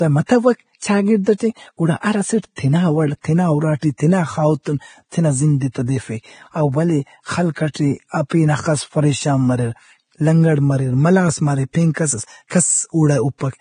متووک چاگڑد ئٹے تو ہر اسٹ تینا وڑ، تینا اُراٹے، تینا خاہوت تُن تینا زندئے تدیفک۔ او ولے خلوق ئٹے ا- پین ہخس فریشان مریر، لنگڑ مریر، ملاس مریر پین کسس- کس اوڑائے ہُپّک